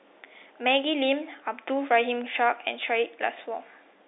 Maggie Lim Abdul Rahim Ishak and Syed Alsagoff